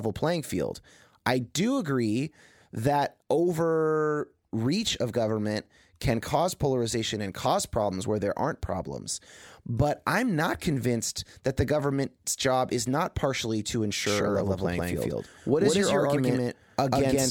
level playing field i do agree that overreach of government can cause polarization and cause problems where there aren't problems. But I'm not convinced that the government's job is not partially to ensure a level playing field. What is your argument against